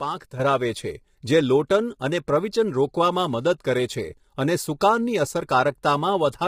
પાંખ ધરાવે છે, જે લોટન અને પ્રવિચન રોકવામાં મદદ કરે છે અને સુકાનની અસરકારકતામાં વધારો